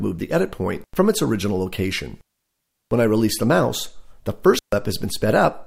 moved the edit point from its original location. When I release the mouse, the first clip has been sped up,